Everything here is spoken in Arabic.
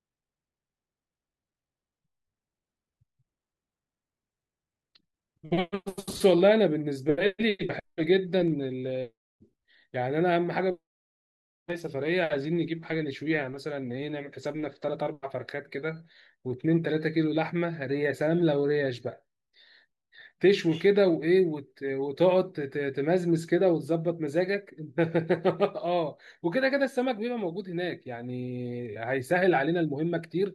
بص والله انا بالنسبه لي بحب جدا ال... يعني انا اهم حاجه هي سفرية عايزين نجيب حاجة نشويها يعني مثلا إيه نعمل حسابنا في تلات أربع فرخات كده واتنين تلاتة كيلو لحمة ريا سلام لو ريش بقى تشوي كده وإيه وت... وتقعد ت- تمزمز كده وتظبط مزاجك آه وكده كده السمك بيبقى موجود هناك يعني هيسهل علينا المهمة كتير